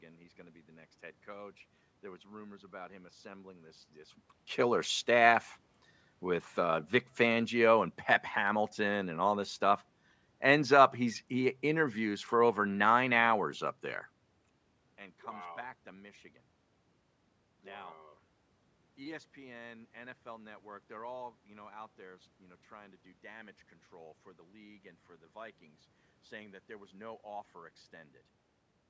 He's going to be the next head coach. There was rumors about him assembling this this killer staff with uh, Vic Fangio and Pep Hamilton and all this stuff. Ends up he's he interviews for over nine hours up there, and comes wow. back to Michigan. Now wow. ESPN, NFL Network, they're all, you know, out there, you know, trying to do damage control for the league and for the Vikings, saying that there was no offer extended.